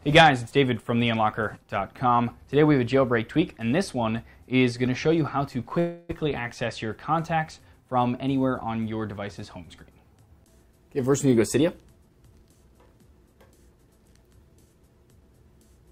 Hey guys, it's David from theunlockr.com. Today we have a jailbreak tweak, and this one is going to show you how to quickly access your contacts from anywhere on your device's home screen. Okay, first we need to go to Cydia.